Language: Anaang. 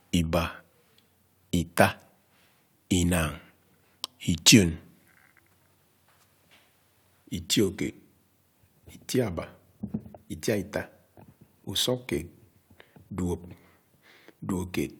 ìbá, itá, ìnáng ìtìón ìtiókéed, itiábá, ìtaìtá, ùsúkkéed, duóp, duokéed,